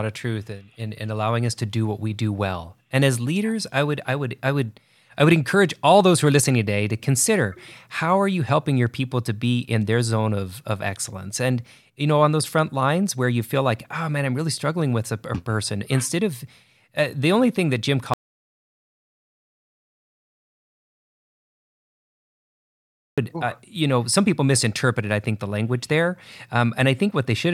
of truth in, in, in allowing us to do what we do well. And as leaders, I would, I would, I would, I would encourage all those who are listening today to consider how are you helping your people to be in their zone of, of excellence? And, you know, on those front lines where you feel like, oh man, I'm really struggling with a, person, instead of, uh, the only thing that Jim Collins, would, uh, you know, some people misinterpreted, I think, the language there. Um, and I think what they should